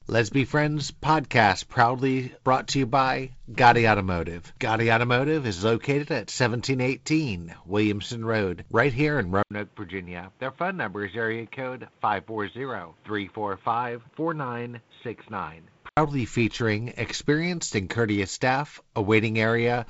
Lesbian Friends podcast proudly brought to you by Gotti Automotive. Gotti Automotive is located at 1718 Williamson Road, right here in Roanoke, Virginia. Their phone number is area code 540-345-4969. Proudly featuring experienced and courteous staff, a waiting area,